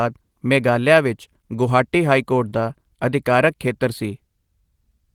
ਮੇਘਾਲਿਆ ਵਿੱਚ Guwahati high court ਦਾ ਅਧਿਕਾਰਕ ਖੇਤਰ ਸੀ।